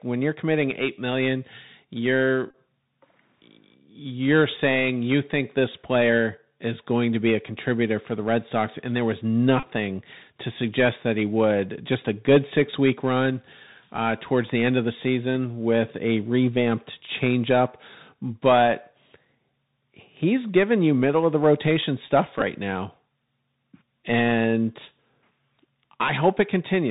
when you're committing eight million, you're you're saying you think this player is going to be a contributor for the Red Sox, and there was nothing to suggest that he would. Just a good six week run uh, towards the end of the season with a revamped changeup, but he's given you middle of the rotation stuff right now. And I hope it continues.